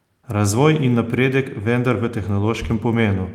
Razvoj in napredek, vendar v tehnološkem pomenu.